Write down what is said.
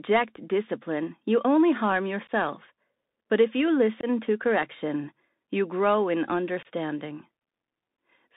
reject discipline, you only harm yourself. But if you listen to correction, you grow in understanding.